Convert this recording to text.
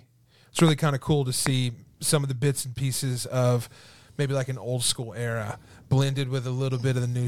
it's really kind of cool to see some of the bits and pieces of maybe like an old school era blended with a little bit of the new